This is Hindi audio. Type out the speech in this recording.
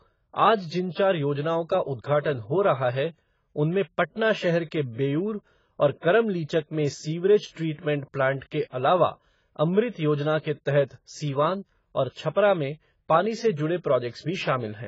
आज जिन चार योजनाओं का उद्घाटन हो रहा है, उनमें पटना शहर के बेऊर और करम लीचक में सीवरेज ट्रीटमेंट प्लांट के अलावा अमृत योजना के तहत सीवान और छपरा में पानी से जुड़े प्रोजेक्ट्स भी शामिल हैं।